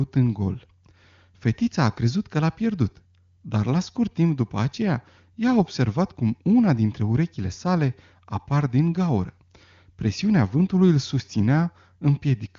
în gol. Fetița a crezut că l-a pierdut, dar la scurt timp după aceea ea a observat cum una dintre urechile sale apar din gaură. Presiunea vântului îl susținea, împiedicându-l